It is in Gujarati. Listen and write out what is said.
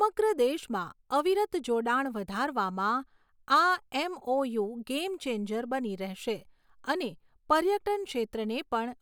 સમગ્ર દેશમાં અવિરત જોડાણ વધારવામાં આ એમઓયુ ગૅમ ચૅન્જર બની રહેશે અને પર્યટન ક્ષેત્રને પણ